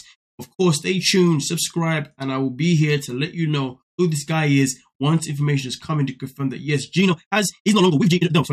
of course stay tuned subscribe and i will be here to let you know who this guy is once information is coming to confirm that yes gino has is no longer with G. No, sorry,